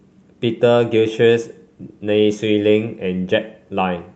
Peter Gilchrist Nai Swee Leng and Jack Lai